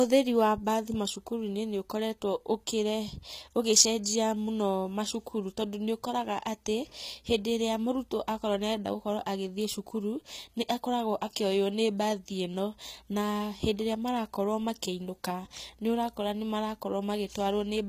Ũhũthĩri wa mbathi macukuru-inĩ nĩ ũkoretwo ũgĩcenjia mũno macukuru, tondũ nĩ ũkoraga atĩ, hĩndĩ íĩĩa ũrutwo akorwo atĩ nĩ arenda gũkorwo agĩthiĩ cukuru, nĩ akoragwo akĩoywo nĩ mbathi ĩno, na hĩndĩ ĩríĩ marakorwo makĩinũka, nĩ ũrakora nĩ marakorwo magĩtwarwo nĩ